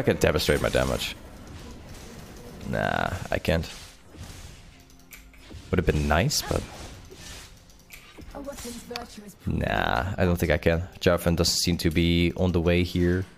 can demonstrate my damage. Nah, I can't. Would have been nice, but... Nah, I don't think I can. Jarvan doesn't seem to be on the way here.